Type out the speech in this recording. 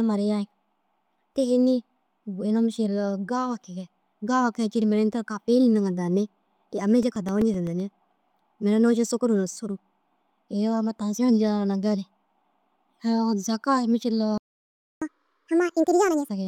yayig. Te înni unu mîšil lu gawa kegee gawa kegee cii ru mire unu tira kabil indiŋa danii yame jika dahu njizandini. Mire nôwiše šukuru na sûri iyoo amma tãsiyoo dîra na gali zaka ai mîšil lu etelija na njigisig